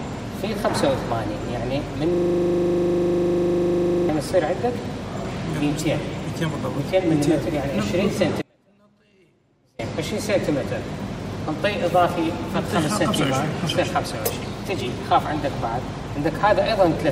في 85 يعني منا يصير عندك 200 200 بالضبط 200 مليمتر يعني 20 نعم. سنتيمتر زين 20 سنتيمتر نعطي اضافي 5 سنتيمتر 25 تجي خاف عندك بعد عندك هذا ايضا ثلاث